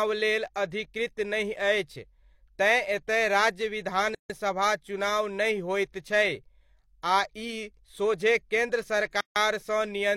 लेल अधिकृत नहि अछि। तैँ एतय राज्य विधानसभा चुनाव नहि होइत छै आ ई सोझे केन्द्र सरकारसँ